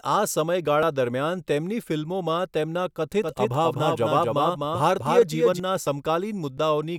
આ સમયગાળા દરમિયાન તેમની ફિલ્મોમાં તેમના કથિત અભાવના જવાબમાં ભારતીય જીવનના સમકાલીન મુદ્દાઓની